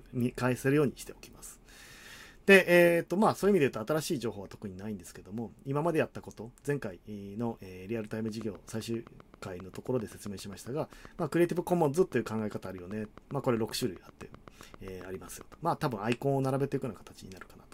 見返せるようにしておきます。で、えっ、ー、と、まあ、そういう意味で言うと新しい情報は特にないんですけども、今までやったこと、前回の、えー、リアルタイム事業最終回のところで説明しましたが、まあ、クリエイティブコモンズという考え方あるよね。まあ、これ6種類あって、えー、ありますよと。まあ、多分アイコンを並べていくような形になるかな